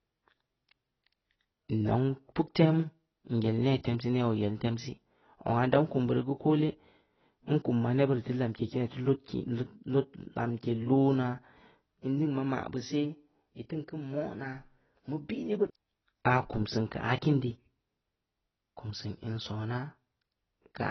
zong puktemu, nyel neh tem sii, neh oo yeln tem sii, zong aah nda kum beurii geu koole, nkum yaa, neb beud ii teu lamke kiinaa, ii teu lod- lod lamke loonaa, ningmaa maa beu seh, ii teun keun moonaa, mu beh neb beud, keu aah kiin dii, kum seun in sonaa, keu